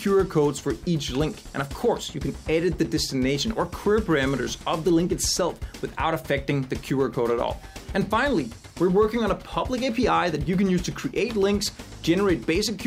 QR codes for each link. And of course, you can edit the destination or query parameters of the link itself without affecting the QR code at all. And finally, we're working on a public API that you can use to create links, generate basic